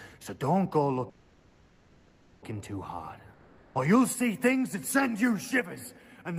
So don't go looking too hard, or you'll see things that send you shivers, and